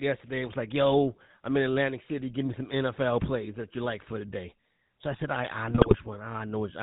yesterday and was like, "Yo, I'm in Atlantic City. Give me some NFL plays that you like for the day." So I said, "I I know which one. I know which I